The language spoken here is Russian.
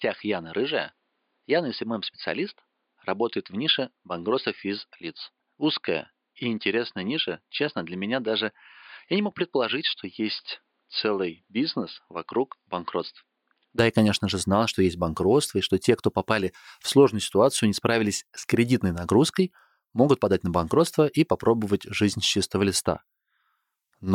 гостях Яна Рыжая. Яна СММ-специалист, работает в нише банкротов из лиц. Узкая и интересная ниша, честно, для меня даже... Я не мог предположить, что есть целый бизнес вокруг банкротств. Да, я, конечно же, знал, что есть банкротство, и что те, кто попали в сложную ситуацию, не справились с кредитной нагрузкой, могут подать на банкротство и попробовать жизнь с чистого листа. Но,